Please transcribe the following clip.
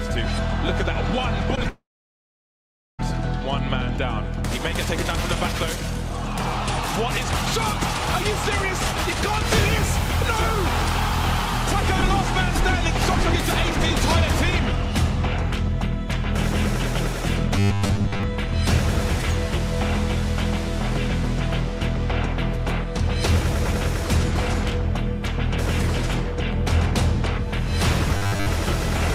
Look at that, one bullet One man down. He may get taken down from the back though. What is... Shot! Are you serious? You can't do this!